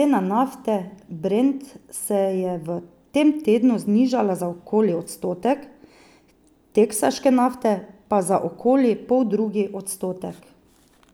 Cena nafte brent se je v tem tednu znižala za okoli odstotek, teksaške nafte pa za okoli poldrugi odstotek.